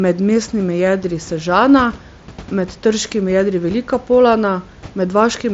med mestnimi jedri Sežana, med trškimi jedri Velika Polana, med vaškimi